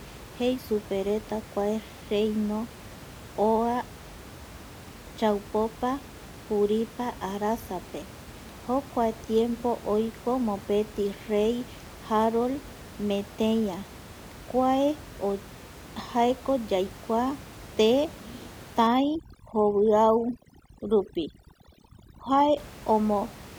jei supereta kua reino oa chaupopa juripa ar sape jokuae tiempo oiko mopeti Rey Jarol meteia kuae kua tee ai joviaurupi jae